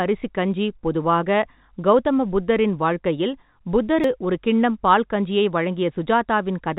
அரிசி கஞ்சி பொதுவாக, கௌதம புத்தரின் வாழ்க்கையில், புத்தருக்கு ஒரு கிண்ணம் பால் கஞ்சியை வழங்கிய சுஜாதாவின்